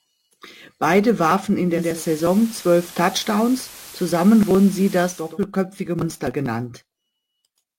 Beide warfen in der Saison zwölf Touchdowns, zusammen wurden sie das ’’doppelköpfige Monster’’ genannt.